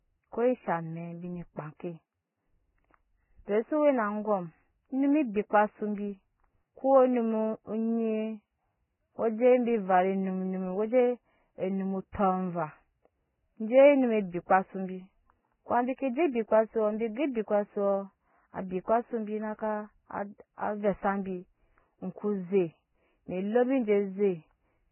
ko sha mɛ bi ne kpaa ke ovɛ so we na angom onw ebi kpasu bi koowo onum nyi weje bi vavu enum enum we je tɔɔva je we onum bi kpasu bi kuma bi ke eje kpasu abi kpasu bi na vɛsa bi oku ze ne elo bi je ze